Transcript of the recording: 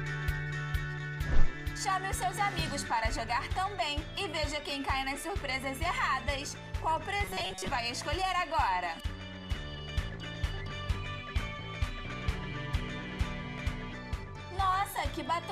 Chame os seus amigos para jogar também e veja quem cai nas surpresas erradas. Qual presente vai escolher agora? Nossa, que batom